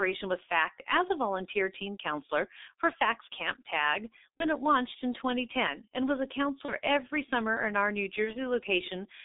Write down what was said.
with FACT as a volunteer teen counselor for FACT's Camp TAG when it launched in 2010 and was a counselor every summer in our New Jersey location